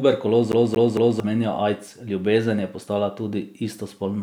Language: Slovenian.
Tuberkulozo zamenjal aids, ljubezen je postala tudi istospolna.